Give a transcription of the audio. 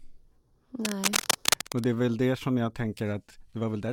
Nej. Och det är väl det som jag tänker att det var väl därför